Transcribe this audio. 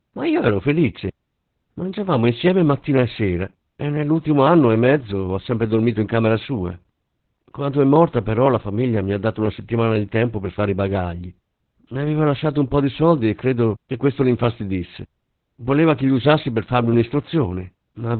ma io ero felice. Mangiavamo insieme mattina e sera e nell'ultimo anno e mezzo ho sempre dormito in camera sua. Quando è morta però la famiglia mi ha dato una settimana di tempo per fare i bagagli. Mi aveva lasciato un po' di soldi e credo che questo l'infastidisse. Voleva che li usassi per farmi un'istruzione, ma